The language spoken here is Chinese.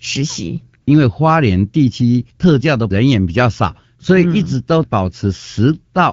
实习？因为花莲地区特教的人员比较少，所以一直都保持十到